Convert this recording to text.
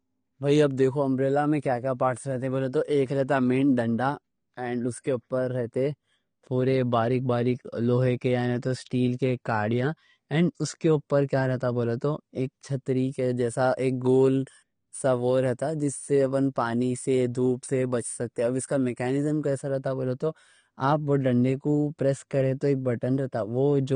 بھائی اب دیکھو امبریلہ میں کیا کیا پارٹس رہتے، بولے تو ایک مین ڈنڈا رہتا۔ اس کے اوپر پورے باریک باریک لوہے کے یعنی سٹیل کے کاریاں رہتے۔ اور اس کے اوپر کیا رہتا، بولے تو ایک چھتری کے جیسا ایک گول سا رہتا جس سے پانی دھوپ سے بچ سکتے۔ اب اس کا میکانیزم کیسا رہتا، بھائی تو آپ وہ ڈنڈے کو پریس کریں تو ایک بٹن رہتا۔ اوپر